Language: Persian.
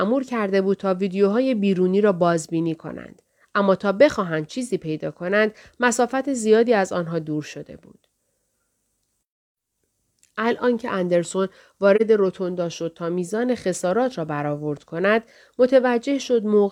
معمور کرده بود تا ویدیوهای بیرونی را بازبینی کنند. اما تا بخواهند چیزی پیدا کنند مسافت زیادی از آنها دور شده بود. الان که اندرسون وارد روتوندا شد تا میزان خسارات را برآورد کند متوجه شد